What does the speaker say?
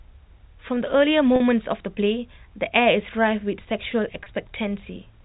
from the earliest moments of the play the air is rife with sexual expectancy